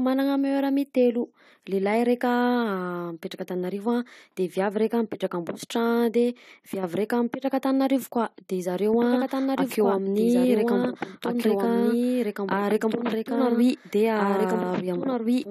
manana meilleur amie telo lehilahy raika mipetraka Antananarivo, de viavy raika mipetraka Ambositra de viavy raika mipetraka Antananarivo koa de zareo a akeo amin'ny raika amby raopolo taona raika a raika amby roapolo taona roy de a roy amby roapolo